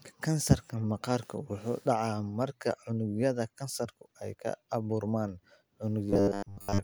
Kansarka maqaarku wuxuu dhacaa marka unugyada kansarku ay ka abuurmaan unugyada maqaarka.